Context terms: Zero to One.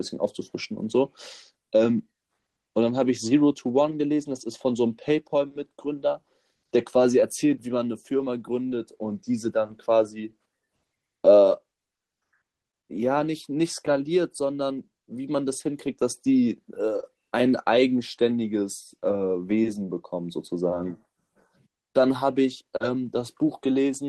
bisschen aufzufrischen und so. Ähm, und dann habe ich Zero to One gelesen, das ist von so einem PayPal-Mitgründer, der quasi erzählt, wie man eine Firma gründet und diese dann quasi, äh, ja, nicht, nicht skaliert, sondern wie man das hinkriegt, dass die äh, ein eigenständiges äh, Wesen bekommen, sozusagen. Dann habe ich ähm, das Buch gelesen,